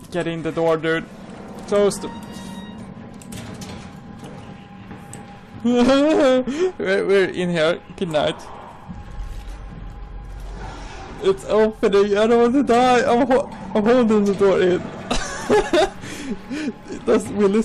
Get in the door, dude. Close the... we're, we're in here. Good night. It's opening. I don't want to die. I'm, ho I'm holding the door in. Does will this